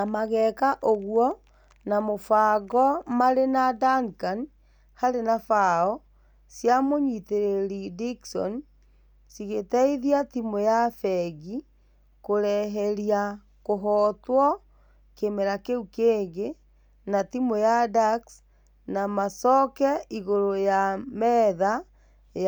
mageka ũguo na mũfango mare na Duncan , Harry na bao cia mũnyitereri Dickson cĩgeteithia timũ ya fengi kũreheria kũhotwo kimera kĩu kengĩ na timũ ya ducks na macoke igũru ya metha